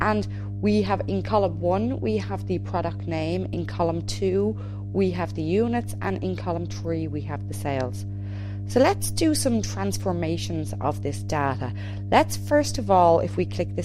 And we have in column one, we have the product name. In column two, we have the units. And in column three, we have the sales. So let's do some transformations of this data. Let's first of all, if we click this